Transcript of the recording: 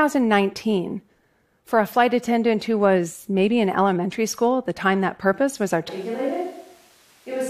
2019, for a flight attendant who was maybe in elementary school at the time that purpose was articulated, it was